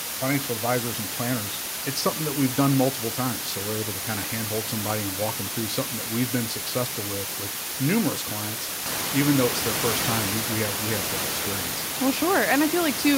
financial advisors and planners, it's something that we've done multiple times. So we're able to kind of handhold somebody and walk them through something that we've been successful with with numerous clients even though it's their first time, we, we have we have uh, experience. Well, sure, and I feel like too